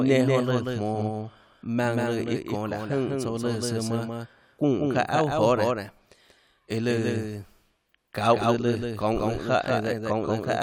iã nenã jonã lùã jmonå maønã iã lùã iâ çonå láhå jønè tsouâ lùã søã manã çuunè çaâ auà joâå nénå iã lùã çauhå tsøã lùã çounhå tsøã jáhã eínã dehâ çonhå tsøã